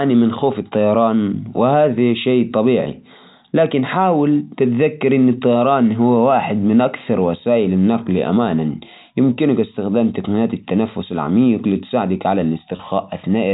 شعورك ركوب الطائرات ممكن يكون مخيف بس تذكر إن الأمان فيها